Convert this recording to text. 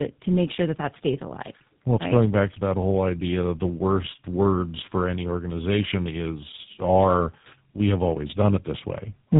to make sure that that stays alive. Well, it's right? going back to that whole idea that the worst words for any organization is are we have always done it this way.